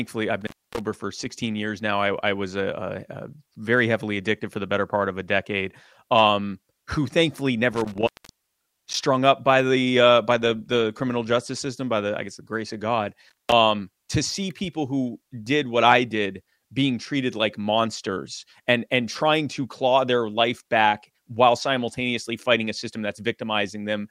thankfully i've sober for 16 years now i, I was a, a, a, very heavily addicted for the better part of a decade um, who thankfully never strung up by the uh, by the the criminal justice system by the i guess the grace of god um, to see people who did what i did being treated like monsters and and trying to claw their life back while simultaneously fighting a system that's victimizing them